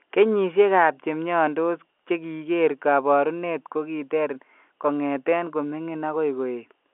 Kenyisiekap che mnyandos che kiker kaabarunet ko kiter kong'eten ko miing'in akoi koet.